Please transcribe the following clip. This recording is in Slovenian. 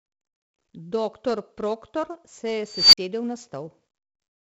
Doktor Proktor se je sesedel na stol.